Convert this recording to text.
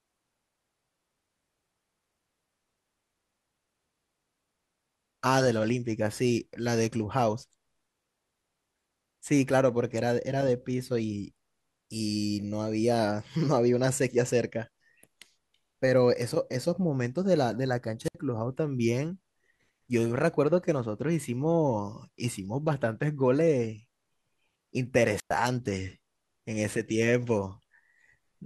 Ah, de la Olímpica, sí, la de Clubhouse. Sí, claro, porque era, era de piso y, y no había, no había una sequía cerca. Pero eso, esos momentos de la, de la cancha de Clubhouse también, yo recuerdo que nosotros hicimos, hicimos bastantes goles interesantes en ese tiempo.